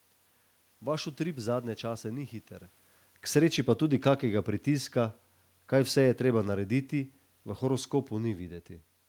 Vaš utrip zadnje čase ni hiter, k sreči pa tudi kakega pritiska, kaj vse je treba narediti, v horoskopu ni videti.